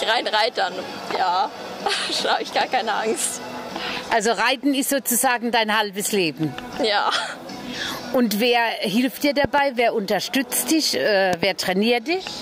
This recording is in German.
reinreite, dann ja, habe ich gar keine Angst. Also Reiten ist sozusagen dein halbes Leben. Ja. Und wer hilft dir dabei? Wer unterstützt dich? Äh, wer trainiert dich?